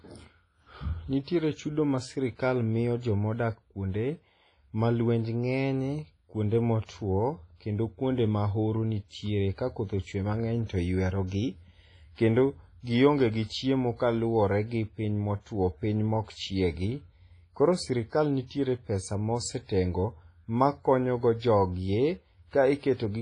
Nitiere chudo ma sirkal miyo jo ma odak kuonde ma lwenj ng'enye, kuonde motwo, kendo kuonde ma horo nitier, ka koth ochwe mang'eny to ywero gi. Kendo gionge gi chiemo kaluwore gi piny motwo, piny mok chiegi. Koro sirkal nitiere pesa mosetengo makonyo go jogie ka iketo gi